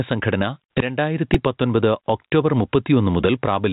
പുനഃസംഘടന രണ്ടായിരത്തി, പത്തൊമ്പത് ഒക്ടോബർ മുപ്പത്തിയൊന്ന് മുതൽ പ്രാബല്യത്തിൽ